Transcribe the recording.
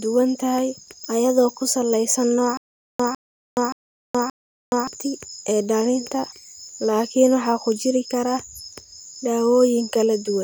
duwan tahay iyadoo ku salaysan nooca ee dhallinta laakiin waxaa ku jiri kara daawooyin kala duwan.